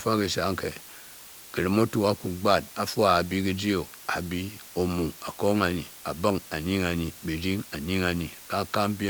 fa kise anki ki rim otugakwu gbaad, a fua a-bii gi ji o, a-bii, omû a-kong anyi, abing anying anyi, binding a-roting anyi, kankang biem